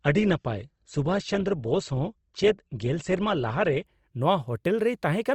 ᱟᱹᱰᱤ ᱱᱟᱯᱟᱭ ! ᱥᱩᱵᱷᱟᱥ ᱪᱚᱸᱫᱨᱚ ᱵᱳᱥ ᱦᱚᱸ ᱪᱮᱫ ᱑᱐ ᱥᱮᱨᱢᱟ ᱞᱟᱦᱟᱨᱮ ᱱᱚᱣᱟ ᱦᱳᱴᱮᱞ ᱨᱮᱭ ᱛᱟᱦᱮᱠᱟᱱᱟ